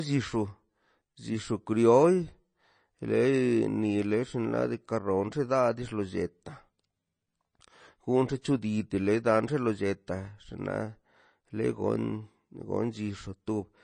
pallixo xillo krioi le nixo xnaꞌ diikaꞌ karron sheda a lo lo xetaꞌ utitin leda lo xanllelo lletaꞌ xinla le gon gon chito tob